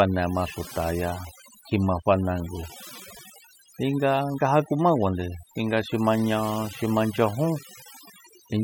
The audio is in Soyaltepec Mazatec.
ma xutaya kjima fanango kuinga nga ja kuma kuajande kuinga xi maña xi manchyajun inchya